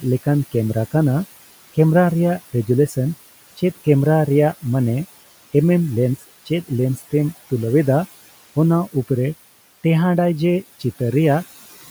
ᱪᱮᱫᱞᱮᱠᱟᱱ ᱠᱮᱢᱮᱨᱟ ᱠᱟᱱᱟ ᱾ᱠᱮᱢᱮᱨᱟ ᱨᱮᱭᱟᱜ ᱨᱮᱜᱩᱞᱮᱥᱚᱱ ᱪᱮᱫ ᱠᱮᱢᱮᱨᱟ ᱨᱮᱭᱟᱜ ᱢᱟᱱᱮ ᱮᱢ ᱮᱢ ᱞᱮᱱᱥ ᱪᱮᱫ ᱞᱮᱱᱥ ᱛᱮᱢ ᱛᱩᱞᱟᱹᱣᱮᱫᱟ ᱚᱱᱟ ᱩᱯᱚᱨᱮ ᱴᱮᱦᱟᱱᱰ ᱟᱭ ᱡᱮ ᱪᱤᱛᱟᱹᱨ ᱨᱮᱭᱟᱜ